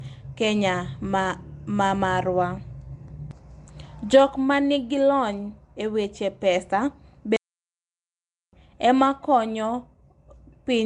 kenya ma ma marwa. Jok manigi lony e weche pesa be Ema konyo